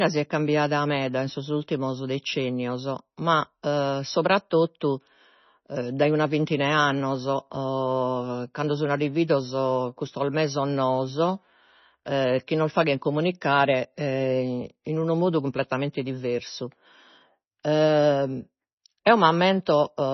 siat cambiada meda in sos ultimos decennios ma subrattotu dai una vintina 'e annos cando sun arrividos custos mesos noos chi nos faghen comunicare in unu modu cumpletamente diversu, eo m'ammento